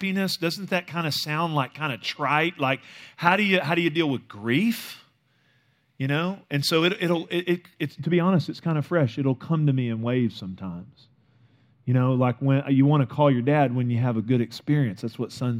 happiness. Doesn't that kind of sound like kind of trite? Like, how do you how do you deal with grief? You know? And so it, it'll it, it, it to be honest, it's kind of fresh. It'll come to me in waves sometimes. You know, like when you want to call your dad when you have a good experience. That's what sons